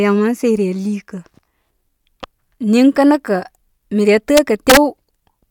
yaw manu sə ire liikə. niŋkə nə kə' mə re tə' kə tew